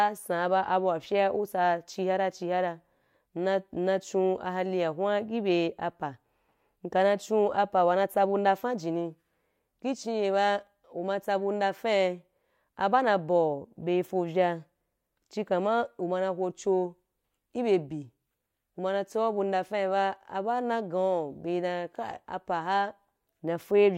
san’a ba, abu wa fyii utsa ci hara ci hara nna nna chon halin ahun ibe apa. Nkan na chon apa wa na tsa bu ndafe jini, ichi ye ba, uma tsa bu ndafa, aba na búu be fovya. Cin kama uma na huchu ibe bi, uma na tsa’bu ndafa ba, ba na gau be dan kai, apa’ ha ina fovya